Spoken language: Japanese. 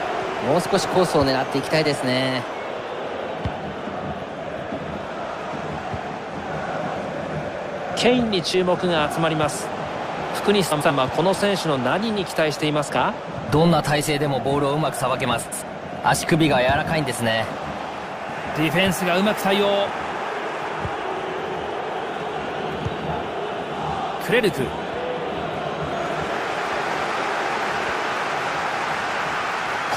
もう少しコースを狙っていきたいですねケインに注目が集まります福西さんはこの選手の何に期待していますかどんな体勢でもボールをうまくさばけます足首が柔らかいんですねディフェンスがうまく対応クレルク